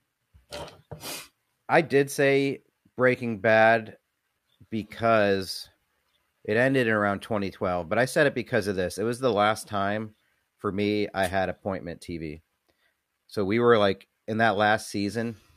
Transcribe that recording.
I did say Breaking Bad because it ended in around 2012, but I said it because of this. It was the last time for me I had appointment TV. So we were like in that last season